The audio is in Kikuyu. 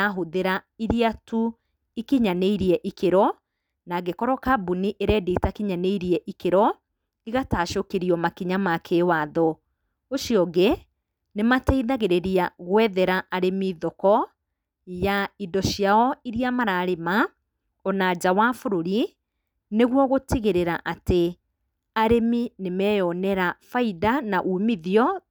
marahũthĩra irĩa tu ikinyanĩirie ikĩrwo na angĩkorwo kambuni ĩrendia ĩtakinyanĩirio ikĩrwo igatacũkĩrio makinya ma kĩwatho. Ũndũ ũcio ũngĩ nĩ mateithagĩrĩria gwethera arĩmi thoko ya indo ciao irĩa mararĩma ona nja wa bũrũri nĩguo gũtigĩrĩra atĩ arĩmi nĩmeyonera bainda na umithio